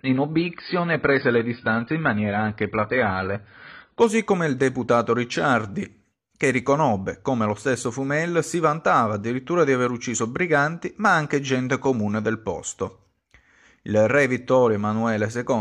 in Obixio ne prese le distanze in maniera anche plateale, così come il deputato Ricciardi, che riconobbe come lo stesso Fumel si vantava addirittura di aver ucciso briganti ma anche gente comune del posto. Il re Vittorio Emanuele II